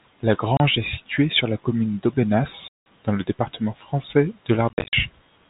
La grange est située sur la commune d'Aubenas, dans le département français de l'Ardèche.